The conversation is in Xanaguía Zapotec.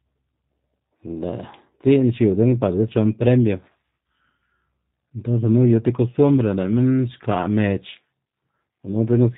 lë' dzi'n xiu dzekna par dzechon premio entonse nu yu ti kostrumbre lë' minn xka' mec̲h̲ gunu dzekna